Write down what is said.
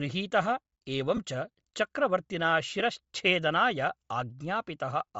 गृहीतः एवञ्च चक्रवर्तिना शिरश्च्छेदनाय आज्ञापितः